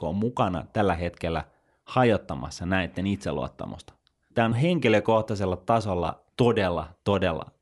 on mukana tällä hetkellä hajottamassa näiden itseluottamusta. Tämä on henkilökohtaisella tasolla todella, todella